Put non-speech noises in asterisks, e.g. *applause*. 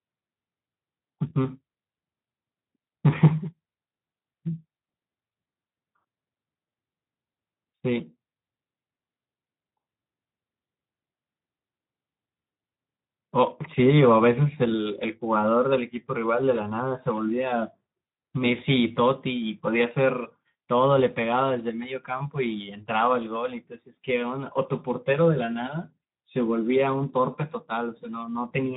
Ujú. *laughs* Sí. O, sí, o a veces el, el jugador del equipo rival de la nada se volvía Messi y Totti y podía hacer todo, le pegaba desde el medio campo y entraba el gol. Y entonces, es que un- O tu portero de la nada se volvía un torpe total, o sea, no, no tenía